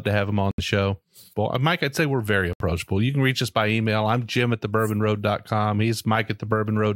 to have them on show. Well, uh, Mike, I'd say we're very approachable. You can reach us by email. I'm Jim at thebourbonroad.com. He's Mike at thebourbonroad.com.